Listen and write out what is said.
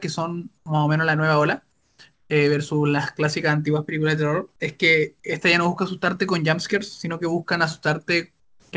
que son más o menos la nueva ola eh, versus las clásicas antiguas películas de terror, es que esta ya no busca asustarte con jumpscares, sino que buscan asustarte